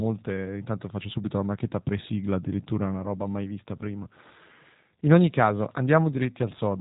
molte, intanto faccio subito la marchetta pre-sigla, addirittura una roba mai vista prima. In ogni caso, andiamo diritti al sodo,